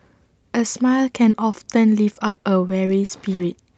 A smile can often lift up A weary spirit